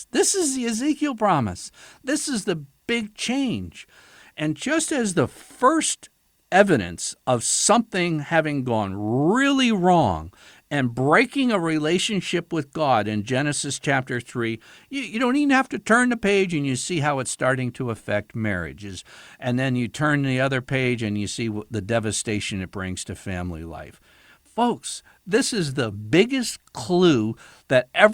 This is the Ezekiel promise. This is the big change. And just as the first evidence of something having gone really wrong and breaking a relationship with God in Genesis chapter 3, you, you, don't even have to turn the page and you see how it's starting to affect marriages. And then you turn the other page and you see the devastation it brings to family life. Folks, this is the biggest clue that ever